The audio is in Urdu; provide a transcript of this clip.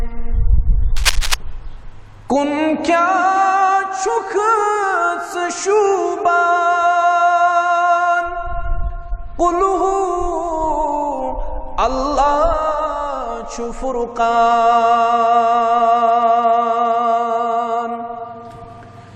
کن کیا چکت شوبان قلهو الله چو فرقان